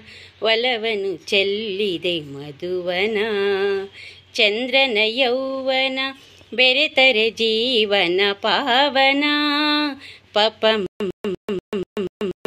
ಒಲವನು ಚೆಲ್ಲಿದೆ ಮಧುವನ ಚಂದ್ರನ ಯೌವನ ಬೆರೆತರೆ ಜೀವನ ಪಾವನ ಪಪ